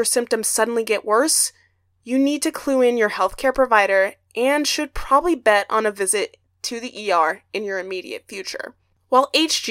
symptoms suddenly get worse, you need to clue in your healthcare provider and should probably bet on a visit to the ER in your immediate future. While HG